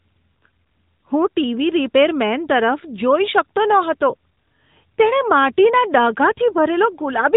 હું TV repair man તરફ જોઈ શકતો ન હતો. તેણે માટીના ડાઘાથી ભરેલો ગુલાબી